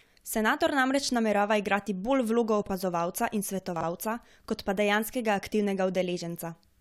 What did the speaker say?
Senator namreč namerava igrati bolj vlogo opazovalca in svetovalca kot pa dejanskega aktivnega udeleženca.